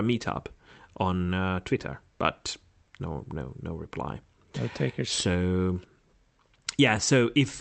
meetup on uh, Twitter, but no, no, no reply. No takers. So, yeah. So if